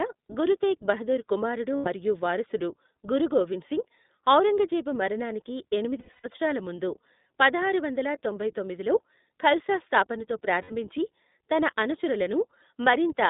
గురు తేగ్ బహదూర్ కుమారుడు మరియు వారసుడు గురు గోవింద్ సింగ్, ఔరంగజేబు మరణానికి ఎనిమిది సంవత్సరాల ముందు, పదహారు వందల తొంభై తొమ్మిదిలో ఖల్సా స్థాపనతో ప్రారంభించి, తన అనుచరులను మరింత